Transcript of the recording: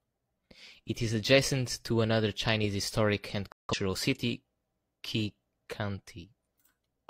It is adjacent to another Chinese Historic and Cultural City Qi County.